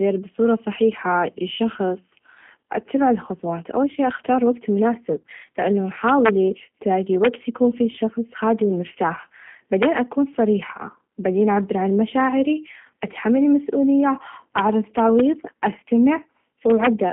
بصوره صحيحه ل شخص إتبع الخطوات أول شئ أختار وقت مناسب لأن حاولي تلاقي وقت يكون فيه الشخص هادي و مرتاح بعدين أكون صريحه بعدين أعبر عن مشاعري أتحمل السئوليه أعرض التعويظ أستمع و بعده